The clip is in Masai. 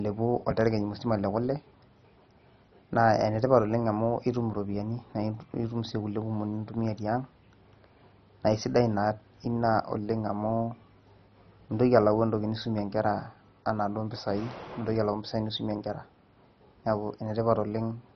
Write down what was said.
alepu oljiriket musima lekule na enetipat Oleng amu itum iropiyiani nintumia tiang naisidai taa pii amu mintoki alau entoki nisumie nkera anaa duo mpisai nisumie nkera neaku enetipat Oleng